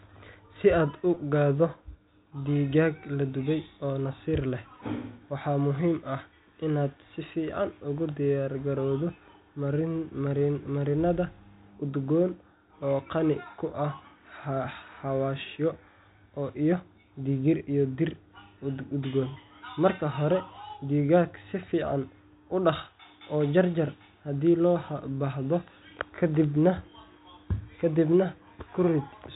Si aad u gaadho digaag la dubay oo nasir leh, waxa muhiim ah inaad si fiican ugu diyaargarowdo marinad udgoon oo qani ku ah xawaashyo iyo dhir udgoon. Marka hore, digaaga si fiican u dhaq oo jarjar haddii loo baahdo, kadibna ku rid